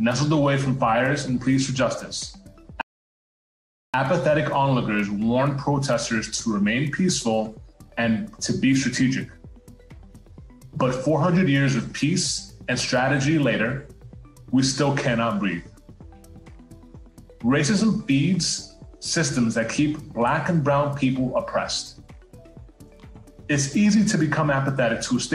nestled away from fires and pleas for justice, apathetic onlookers warn protesters to remain peaceful and to be strategic. But 400 years of peace and strategy later, we still cannot breathe. Racism feeds systems that keep black and brown people oppressed. It's easy to become apathetic to a